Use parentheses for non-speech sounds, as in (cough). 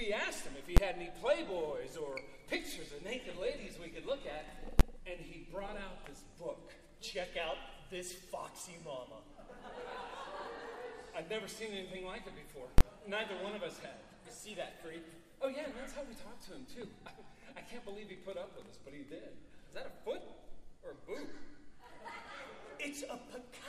we asked him if he had any Playboys or pictures of naked ladies we could look at, and he brought out this book. Check out this foxy mama. I'd never seen anything like it before. Neither one of us had. You see that freak? Oh yeah, and that's how we talked to him too. I, (laughs) I can't believe he put up with us, but he did. Is that a foot or a boot? It's a